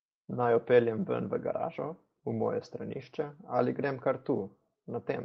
Naj jo peljem ven v garažo, v moje stranišče, ali grem kar tu, na tem?